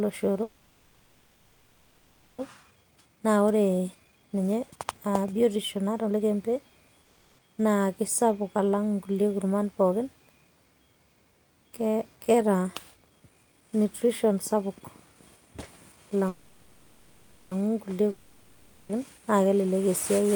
ooloshoro, naa ore, ninye biotisho naata olekembe, naa kisapuk alang'kulie kurman pookin. keeta nutrition sapuk. alang'u nkulie pookin, naa kelelek esiai